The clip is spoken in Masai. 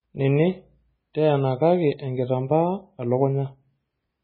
Nini teenakaki enkitambaa elukunya.